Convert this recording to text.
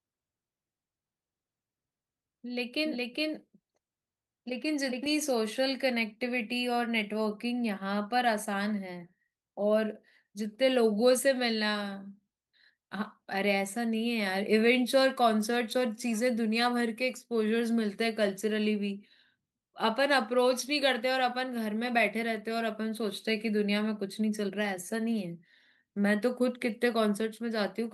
लेकिन लेकिन जितनी सोशल कनेक्टिविटी और नेटवर्किंग यहाँ पर आसान है और जितने लोगों से मिलना हाँ, अरे ऐसा नहीं है यार इवेंट्स और कॉन्सर्ट्स और चीजें दुनिया भर के एक्सपोजर्स मिलते हैं कल्चरली भी अपन अप्रोच नहीं करते और अपन घर में बैठे रहते हैं और अपन सोचते हैं कि दुनिया में कुछ नहीं चल रहा है ऐसा नहीं है मैं तो खुद कितने कॉन्सर्ट्स में जाती हूँ